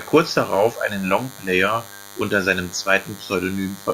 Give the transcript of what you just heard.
kurz darauf einen Longplayer unter seinem zweiten Pseudonym